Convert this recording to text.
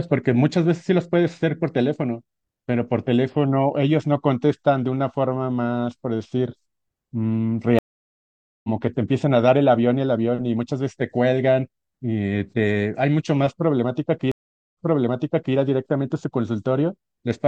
porque muchas veces sí los puedes hacer por teléfono, pero por teléfono ellos no contestan de una forma más, por decir, mm, real, como que te empiezan a dar el avión y el avión y muchas veces te cuelgan y te... hay mucho más problemática que ir a directamente a su consultorio, les